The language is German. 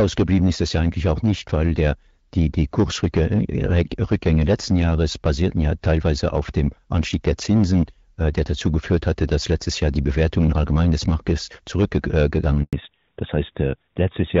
ausgeblieben ist es ja eigentlich auch nicht, weil der die, die Kursrückgänge äh, letzten Jahres basierten ja teilweise auf dem Anstieg der Zinsen, äh, der dazu geführt hatte, dass letztes Jahr die Bewertung allgemein des Marktes zurückgegangen ist. Das heißt, letztes Jahr